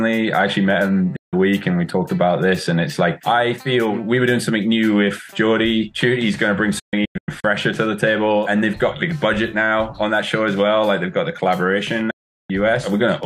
I actually met him the week and we talked about this. And it's like, I feel we were doing something new with Jodie. is going to bring something even fresher to the table. And they've got big budget now on that show as well. Like they've got the collaboration US. We're going to